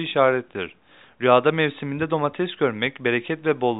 işarettir. Rüyada mevsiminde domates görmek bereket ve bolluğa